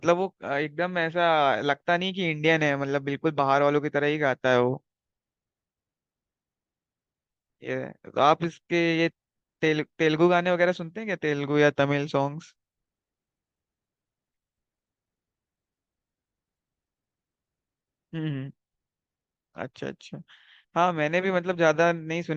मतलब वो अ, एकदम ऐसा लगता नहीं कि इंडियन है मतलब बिल्कुल बाहर वालों की तरह ही गाता है वो ये तो आप इसके ये तेल तेलुगु गाने वगैरह सुनते हैं क्या तेलुगु या तमिल सॉन्ग्स हम्म अच्छा अच्छा हाँ मैंने भी मतलब ज्यादा नहीं सुने